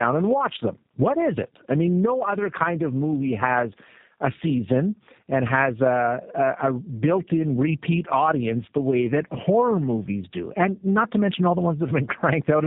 down and watch them. What is it? I mean, no other kind of movie has a season and has a, a, a built in repeat audience the way that horror movies do. And not to mention all the ones that have been cranked out